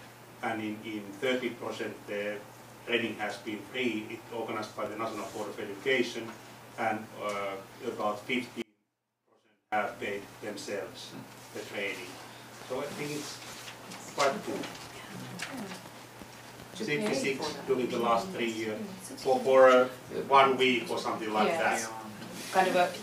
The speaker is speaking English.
and in, in 30% the training has been free, organized by the National Board of Education and uh, about 15% have paid themselves the training. So I think it's quite good. 66 during the last three years, for, for uh, one week or something like yes. that. Kind of a,